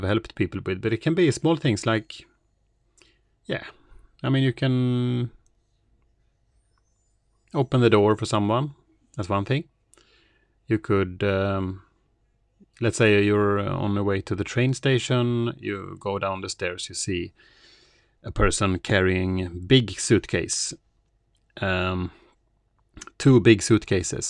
helped people with, but it can be small things like, yeah, I mean, you can open the door for someone. That's one thing. You could, um, let's say you're on the way to the train station, you go down the stairs, you see a person carrying big suitcase. Um, two big suitcases.